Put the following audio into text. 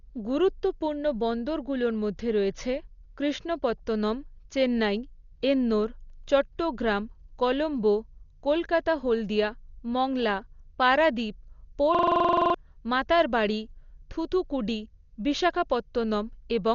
গুরুত্বপূর্ণ বন্দরগুলোর মধ্যে রয়েছে কৃষ্ণপত্তনম, চেন্নাই, এন্নোর, চট্টগ্রাম, কলম্বো, কলকাতা হলদিয়া, মংলা, পারাদ্বীপ, পোর্ট মাতারবাড়ি, থুথুকুডি, বিশাখাপত্তনম এবং